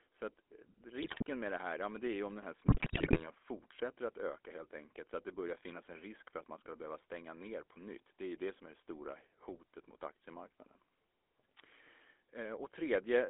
Så att eh, risken med det här, ja men det är ju om den här smittspridningen fortsätter att öka helt enkelt så att det börjar finnas en risk för att man skulle behöva stänga ner på nytt. Det är ju det som är det stora hotet mot aktiemarknaden. Eh, och tredje